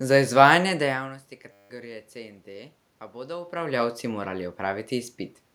Za izvajanje dejavnosti kategorije C in D pa bodo upravljavci morali opraviti izpit.